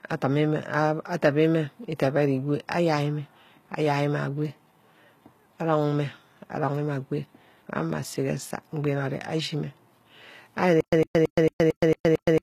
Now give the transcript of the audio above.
adem mi me. ah dem mi me ayai mme. ayai mme ago arong mme. arong mme ago amang mme aze ke asa egbi îtinot ashime. ari nni